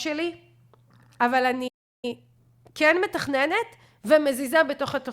אה, שלי, אבל אני כן מתכננת ומזיזה בתוך